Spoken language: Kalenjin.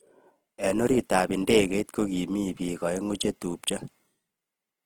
Eng orit ab ndegeit kokimitei bik aeng chetubjo.